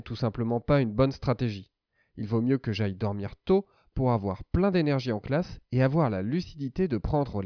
tout simplement pas une bonne stratégie. Il vaut mieux que j'aille dormir tôt pour avoir plein d'énergie en classe et avoir la lucidité de prendre